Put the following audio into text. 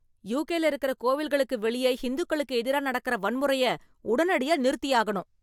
யுகேல இருக்கற கோவில்களுக்கு வெளிய ஹிந்துக்களுக்கு எதிரா நடக்கற வன்முறைய உடனடியா நிறுத்தியாகணும்